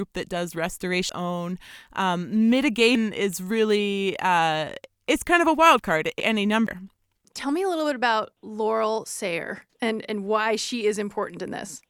that does restoration own. Um, mitigation is really, uh, it's kind of a wild card. It, any number here. Tell me a little bit about Laurel Sayer and and why she is important in this.